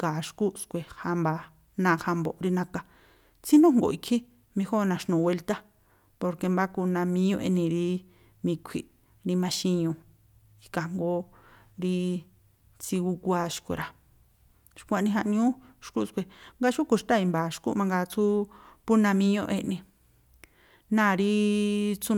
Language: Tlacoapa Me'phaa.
ri̱ga̱a̱ xkúꞌ skui̱ jamba̱a, náa̱ jambo̱ꞌ rí naka, tsínújngo̱ꞌ ikhí, mejóo̱ na̱xnu̱u̱ wéltá, porke mbáku namíñúꞌ eꞌnii rííí mi̱khui̱ꞌ rí maxíñuu̱. Khangóó rí tsígúguáa̱ xkui̱ rá. Xkua̱ꞌnii jaꞌñúú xkúꞌ skui̱. Ngáa̱ xúꞌkhui̱ xtáa̱ i̱mba̱a̱ xkúꞌ mangaa tsú phú namíñúꞌ eꞌni, náa̱ rííí tsú